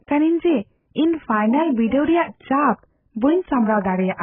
ᱠᱟᱹᱱᱟᱹᱧ ᱡᱮ ᱤᱧ ᱯᱷᱟᱭᱱᱟᱞ ᱵᱤᱰᱟᱹᱣ ᱨᱮᱭᱟᱜ ᱪᱟᱯ ᱵᱟᱹᱧ ᱥᱟᱢᱲᱟᱣ ᱫᱟᱲᱮᱭᱟᱜᱼᱟ